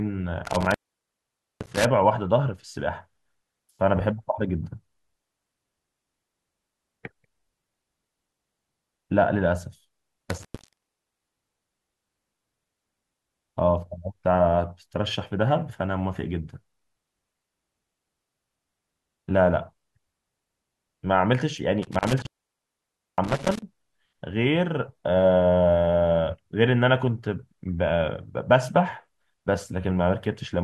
او تتابع وواحده ظهر في السباحه فانا بحب البحر جدا لا للاسف اه فأنت بتترشح في دهب فانا موافق جدا لا لا ما عملتش يعني غير آه غير ان انا كنت ب- ب- بسبح بس لكن ما ركبتش لا